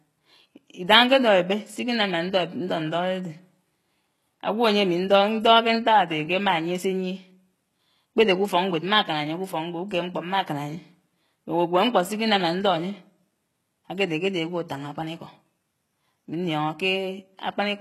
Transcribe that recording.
Ídáhá nké dóhó ébé sikinám ná ndó ndó ádédé. Agwo áyémi ndóhó ndóhó kénták ádéhé ké ámáyié séyié, kpédé k'ufókñgwéd mmákán áyé k'ufókñgwéd ukéd mkpó mmákán áyé. Ñkukwéñé mkpó síkínám ná ndó áyé ákédé kédé ágwo átáñá ákpáníkó ámí nníóñó kééé ákpánikó